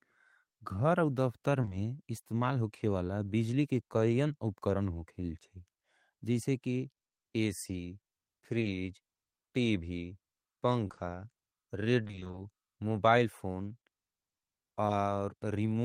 घर और दफतर में इसत्माल होके वाला बिजली के कईयन उपकरण होखेल जैसे के एसी, फ्रीज, टीवी, पंखा, रेडियो, मुबाईल फोन, और रिमोट